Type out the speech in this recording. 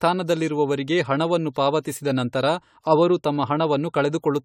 ಸ್ಥಾನದಲ್ಲಿರುವವರಿಗೆ ಹಣವನ್ನು ಪಾವತಿಸಿದ ನಂತರ, ಅವರು ತಮ್ಮ ಹಣವನ್ನು ಕಳೆದುಕೊಳ್ಳುತ್ತಾರಷ್ಟೆ.